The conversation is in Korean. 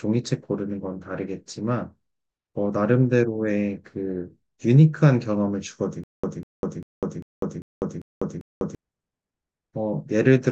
종이책 고르는 건 다르겠지만, 어, 나름대로의 그 유니크한 경험을 주거든요. 어, 예를